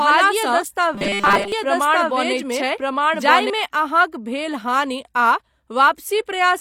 लिखौलासँ विभागीय दस्तावेजमे प्रमाण बनैत छै जाहिमे अहाँक भेल हानि आ वापसी प्रयासक